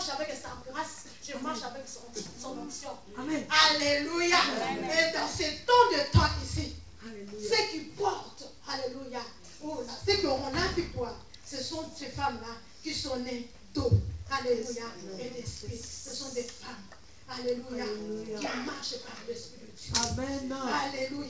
avec sa grâce. Je marche avec son, son Amen. Alléluia. Et dans ce temps de temps ici, Ce qui porte Alléluia, Ce qu'on a vu quoi, ce sont ces femmes-là qui sont nées d'eau, Alléluia, et d'esprit. Ce sont des femmes, Alléluia, qui marchent par l'esprit. Amen. Alléluia.